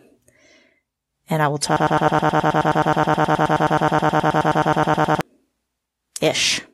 And I will talk ish.